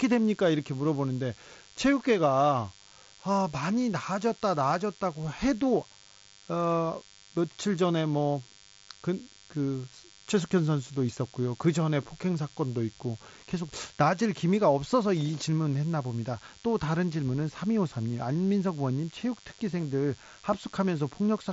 됩니까? 이렇게 물어보는데 체육계가 아, 많이 나아졌다 나아졌다고 해도 어 며칠 전에 뭐 그, 그, 최숙현 선수도 있었고요. 그 전에 폭행 사건도 있고 계속 낮을 기미가 없어서 이 질문 했나 봅니다. 또 다른 질문은 3253님, 안민석 의원님 체육특기생들 합숙하면서 폭력